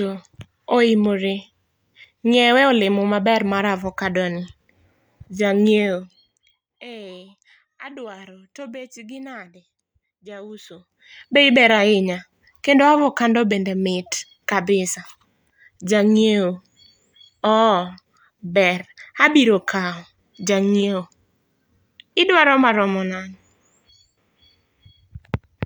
: Oimore, ng'iewe olemo maber mar avokado ni. Janyiewo: eeh adwaro to bechgi nade Jauso: bei ber ahinya kendo avokado bende mit kabisa Jangiewo; ooh ber abiro kaw Jangiewo: Idwaro maromo nade